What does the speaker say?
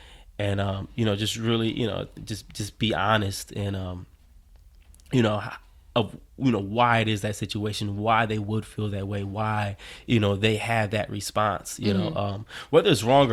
and um, you know, just really, you know, just just be honest and um, you know, of you know why it is that situation, why they would feel that way, why you know they have that response, you mm-hmm. know, um, whether it's wrong